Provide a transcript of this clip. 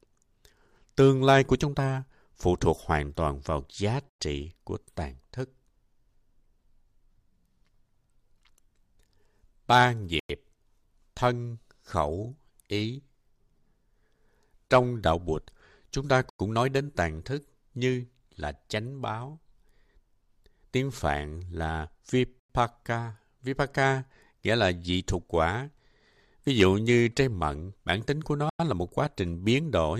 Tương lai của chúng ta phụ thuộc hoàn toàn vào giá trị của tàn thức. Ba nghiệp thân, khẩu, ý. Trong đạo Bụt, chúng ta cũng nói đến tàn thức như là chánh báo. Tiếng Phạn là Vipaka. Vipaka nghĩa là dị thuộc quả. Ví dụ như trái mận, bản tính của nó là một quá trình biến đổi